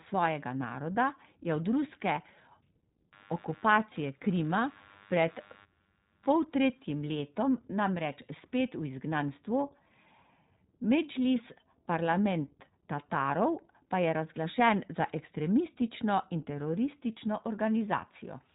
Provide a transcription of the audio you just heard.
svojega naroda, je od ruske okupacije Krima pred poltretjim letom namreč spet v izgnanstvu, medžlis, parlament Tatarov, pa je razglašen za ekstremistično in teroristično organizacijo.